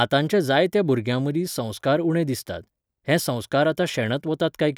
आतांच्या जायत्या भुरग्यां मदीं संस्कार उणे दिसतात. हे संस्कार आतां शेणत वतात कांय